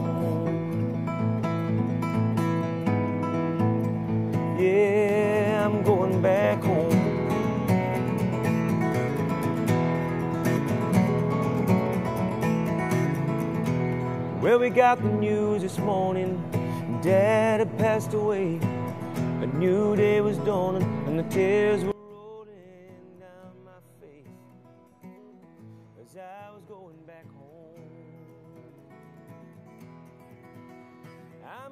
Yeah, I'm going back home. Well, we got the news this morning. Dad had passed away. A new day was dawning and the tears were rolling down my face as I was going back home. I'm